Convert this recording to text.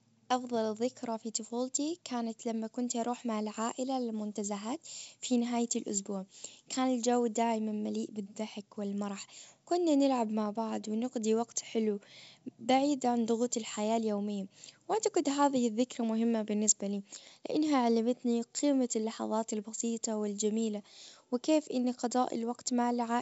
افضل ذكرى في طفولتي كانت لما كنت اروح مع العائلة لمنتزهات في نهاية الاسبوع كان الجو دايما مليء بالضحك والمرح كنا نلعب مع بعض ونقضي وقت حلو بعيد عن ضغوط الحياة اليومية واعتقد هذه الذكرى مهمة بالنسبة لي لأنها علمتني قيمة اللحظات البسيطة والجميلة. وكيف ان فضاء الوقت مع العائلة